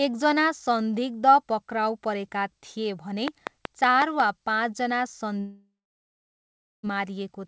एकजना संदिग्ध पक्राउ परेका थिए भने चार वा पाँचजना संदिग्धलाई मारिएको